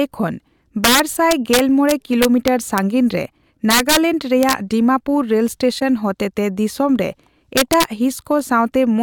ᱠᱷᱚᱱ ᱵᱟᱨᱥᱟᱭ ᱜᱮᱞᱢᱚᱲᱮ ᱠᱤᱞᱳᱢᱤᱴᱟᱨ ᱥᱟᱹᱜᱤᱧ ᱨᱮ ᱱᱟᱜᱟᱞᱮᱱᱰ ᱨᱮᱭᱟᱜ ᱰᱤᱢᱟᱯᱩᱨᱮᱨ ᱨᱮᱞ ᱥᱴᱮᱥᱚᱱ ᱦᱚᱛᱮ ᱛᱮ ᱫᱤᱥᱚᱢ ᱨᱮ ᱮᱴᱟᱜ ᱦᱤᱸᱥ ᱠᱚ ᱥᱟᱶᱛᱮ